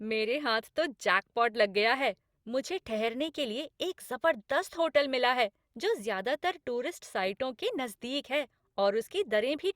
मेरे हाथ तो जैकपॉट लग गया है, मुझे ठहरने के लिए एक ज़बरदस्त होटल मिला है, जो ज़्यादातर टूरिस्ट साइटों के नज़दीक है और उसकी दरें भी